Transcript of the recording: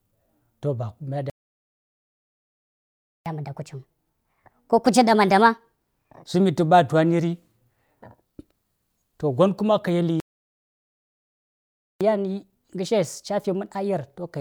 to ba mya ɗya ma nda̱ ku̱tci vaŋ. Ko ku̱tces ɗaŋ nda ma, na sumị tu mạ dwan yirị. To gwon kuma ka yel yan ngarshes ca taimaka yir, to ka